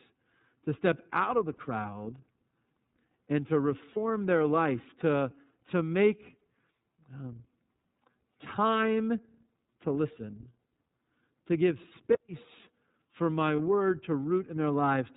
to step out of the crowd and to reform their life, to, to make um, time to listen to give space for my word to root in their lives,